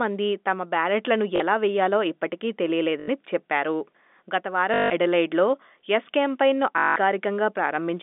తమ బ్యారెట్లను ఎలా వేయాలో ఇప్పటికీ తెలియలేదని చెప్పారు గత వారం ఎడలైడ్లో ఎస్ క్యాంపైన్ను అధికారికంగా ప్రారంభించిన